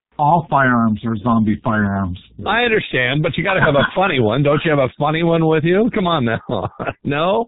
all firearms are zombie firearms. I understand, but you got to have a funny one. Don't you have a funny one with you? Come on now. no,